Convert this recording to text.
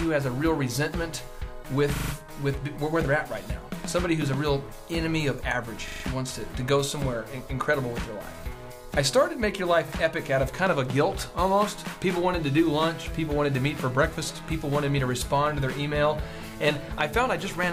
who has a real resentment with, with where they're at right now. Somebody who's a real enemy of average, who wants to, to go somewhere incredible with their life. I started Make Your Life Epic out of kind of a guilt almost. People wanted to do lunch, people wanted to meet for breakfast, people wanted me to respond to their email, and I found I just ran